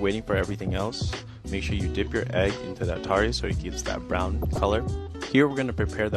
waiting for everything else, make sure you dip your egg into that tare so it gives that brown color. Here we're going to prepare the